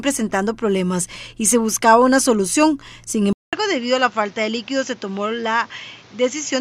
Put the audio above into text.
presentando problemas y se buscaba una solución. Sin embargo, debido a la falta de líquido se tomó la decisión